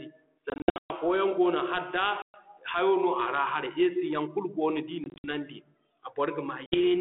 di, sannan afo yaŋ goono hal d'a hayo no a ra haray AC yaŋ kulu goono d'i na tunandi boro gama yeeni